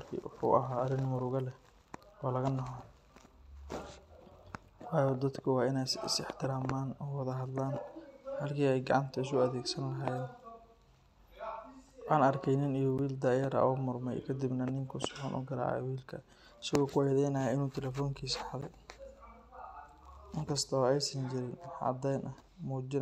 arkay wuxuu ahaa arrin murugo leh oo laga naxo, waayo dadku waa inay is ixtiraamaan oo wada hadlaan halkii ay gacanta isu adeegsan lahaayeen. Waxaan arkay nin iyo wiil da’yar ah oo murmay kadibna ninku si xun u garaacay wiilka isagoo ku eedaynaya inuu taleefankiisa xaday, inkasta oo aysan jirin wax cadayn ah oo muujinaya